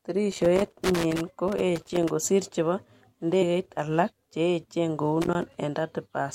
Dirishoet nyin ko yechen kosir chebo idegeit alak cheyechen kounon eng 30